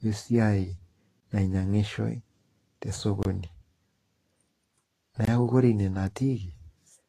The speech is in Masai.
wesiai nainyang'ishoe te sokoni. Neeku kore ine natiiki